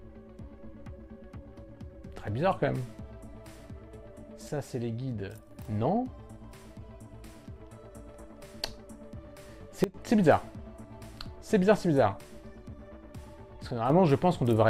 Très bizarre quand même. Ça, c'est les guides. Non. C'est bizarre. C'est bizarre, c'est bizarre. Parce que normalement, je pense qu'on devrait